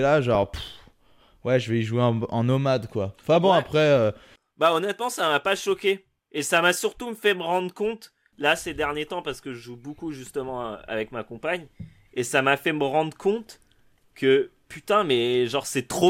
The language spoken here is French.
là, genre, ouais, je vais y jouer en, nomade, quoi. Enfin bon, après. Euh, bah, honnêtement, ça m'a pas choqué. Et ça m'a surtout fait me rendre compte, là, ces derniers temps, parce que je joue beaucoup, justement, euh, avec ma compagne. Et ça m'a fait me rendre compte que, putain, mais genre, c'est trop